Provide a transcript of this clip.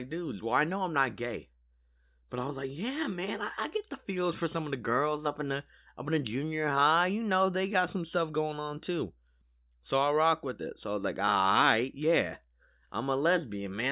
dudes. Well, I know I'm not gay. But I was like, yeah, man, I, I, get the feels for some of the girls up in the up in the junior high. You know, they got some stuff going on too. So I rock with it. So I was like, alright, yeah. I'm a lesbian, man.